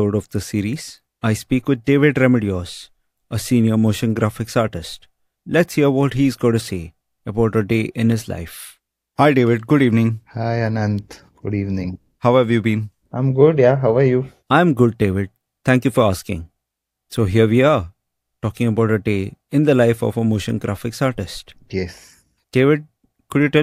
of the series, I speak with David Remedios, a senior motion graphics artist. Let's hear what he's got to say about a day in his life. Hi, David. Good evening. Hi, Anant. Good evening. How have you been? I'm good, yeah. How are you? I'm good, David. Thank you for asking. So here we are, talking about a day in the life of a motion graphics artist. Yes. David, could you tell